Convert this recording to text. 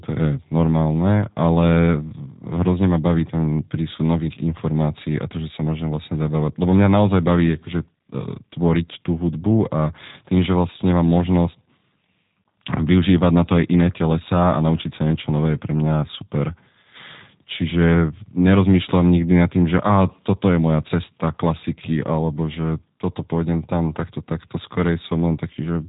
to je normálne, ale hrozne ma baví ten prísun nových informácií a to, že sa môžem vlastne zabávať. Lebo mňa naozaj baví akože, e, tvoriť tú hudbu a tým, že vlastne mám možnosť využívať na to aj iné telesa a naučiť sa niečo nové je pre mňa super. Čiže nerozmýšľam nikdy nad tým, že a toto je moja cesta klasiky, alebo že toto pôjdem tam, takto, takto. Skorej som len taký, že